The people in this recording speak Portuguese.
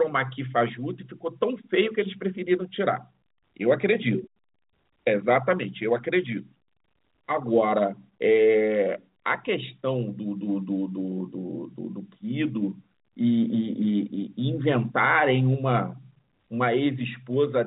chroma key fajuto e ficou tão feio que eles preferiram tirar. Eu acredito, exatamente, eu acredito. Agora, é, a questão do, do, do, do, do, do, do Kido e, e- e- e inventarem uma, uma ex-esposa